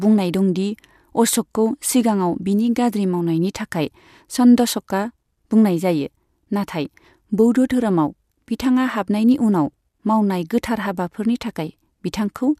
बुंनाय दं दि अश'कखौ सिगाङाव बिनि गाज्रि मावनायनि थाखाय चन्दाश'का बुंनाय जायो, नाथाय बौद्ध धोरोमाव बिथांङा हाबनायनि उनाव मावनाय गोथार हाबाफोरनि थाखाय बिथांखौ